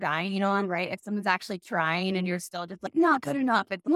dying, you know, on right. If someone's actually trying and you're still just like, not good enough. It's, what